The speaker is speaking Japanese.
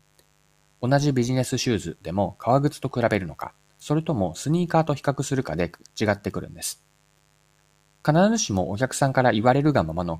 同じビジネスシューズでも革靴と比べるのか、それともスニーカーと比較するかで違ってくるんです。必ずしもお客さんから言われるがままの